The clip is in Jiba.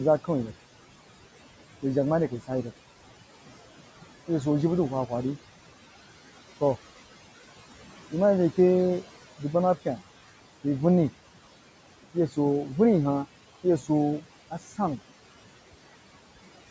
zaah kəimi rig bəg jag mare kai sai rig a she swoh a jibə zəg wha whah ri toh yi mah yi bəi a keh dab gbinawa pyena bəi vuni a she soh vumi hah a she swoh a sannu